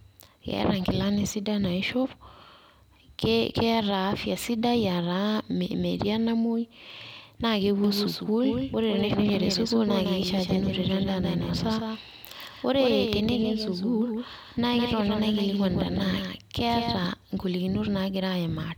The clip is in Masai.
ketaa nkilani sidan naishop, keeta afya sidai, ah taa metii enamoi, na kepuo sukuul. Ore teneshukunye tesukuul, naakikisha ajo enotito endaa nainosa. Ore teneiken sukuul, naa ekitoni naikilikwan enaa golikinot nagira aimaa